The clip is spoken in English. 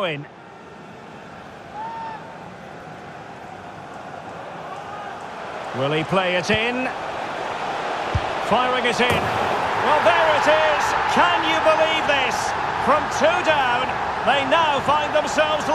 Will he play it in? Firing it in. Well, there it is. Can you believe this? From two down, they now find themselves